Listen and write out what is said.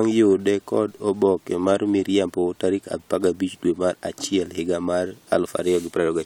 yude kod oboke mar miriambo tarik 15 dwe mar achiel higa mar 2021